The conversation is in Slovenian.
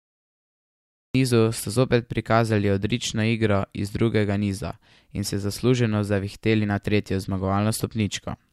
nizu sta zopet prikazali odlično igro iz drugega niza in se zasluženo zavihteli na tretjo zmagovalno stopničko.